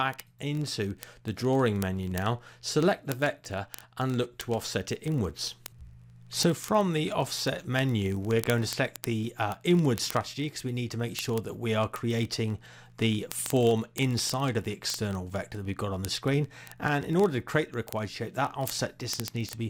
back into the drawing menu now, select the vector and look to offset it inwards. So from the offset menu, we're going to select the uh, inward strategy because we need to make sure that we are creating the form inside of the external vector that we've got on the screen. And in order to create the required shape, that offset distance needs to be